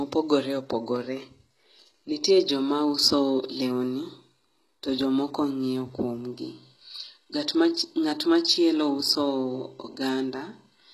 mopogore opogore. Nitie joma uso lewni, to jomoko ng'iewo kuom gi. Ng'at machielo uso ohganda